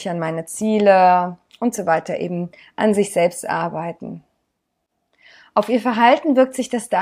ich an meine Ziele, und so weiter eben an sich selbst arbeiten. Auf ihr Verhalten wirkt sich das